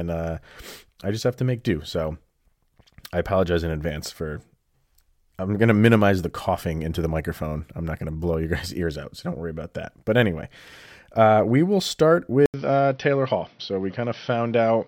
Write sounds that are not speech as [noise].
uh, I just have to make do. So I apologize in advance for. I'm gonna minimize the coughing into the microphone. I'm not gonna blow your [laughs] guys' ears out, so don't worry about that. But anyway, uh, we will start with uh, Taylor Hall. So we kind of found out